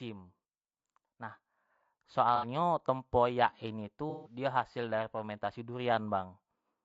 musim, nah soalnyo tempoyak itu dio hasil dari fermentasi durian bang,,